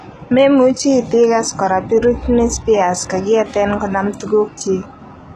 memuchi itegas kora Britney Spears kagieten konam tugukyiig